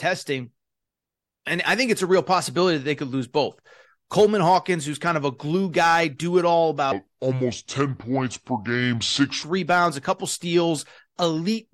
testing, and I think it's a real possibility that they could lose both. Coleman Hawkins, who's kind of a glue guy, do it all about almost 10 points per game, six rebounds, a couple steals, elite